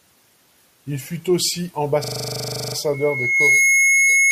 Il fut aussi ambassadeur de Corée du Sud à Taïwan.